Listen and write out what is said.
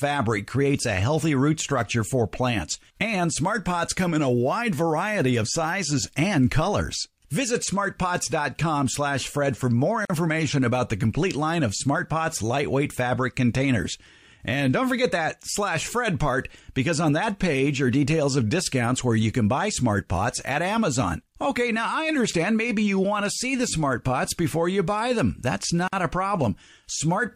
fabric creates a healthy root structure for plants, and SmartPots come in a wide variety of sizes and colors. Visit smartpots.com slash Fred for more information about the complete line of SmartPots lightweight fabric containers. And don't forget that slash Fred part, because on that page are details of discounts where you can buy smart pots at Amazon. Okay, now I understand maybe you want to see the smart pots before you buy them. That's not a problem. Smart